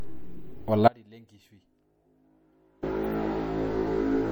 Olari